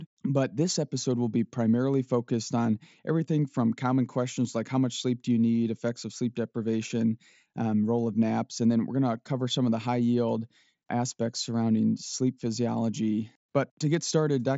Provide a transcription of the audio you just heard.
But this episode will be primarily focused on everything from common questions like how much sleep do you need, effects of sleep deprivation, um, role of naps, and then we're going to cover some of the high yield aspects surrounding sleep physiology. But to get started, Dr.